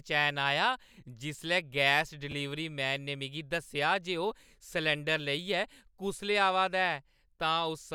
चैन आया जिसलै गैस डिलीवरी मैन ने मिगी दस्सेआ जे ओह्‌ सलैंडर लेइयै कुसलै आवा दा ऐ, तां उस